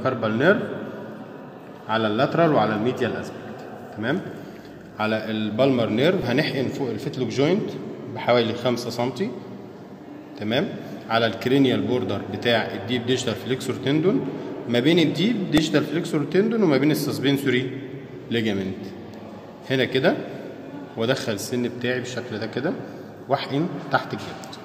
كاربال نيرف على اللاترال وعلى الميديال اسبكت تمام على البالمر نيرف هنحقن فوق الفيتلوك جوينت بحوالي 5 سم تمام على الكرينيال بوردر بتاع الديب ديجيتال فليكسور تندون ما بين الديب ديجيتال فليكسور تندون وما بين السسبنسوري ليجامنت هنا كده وادخل السن بتاعي بالشكل ده كده واحقن تحت الجلد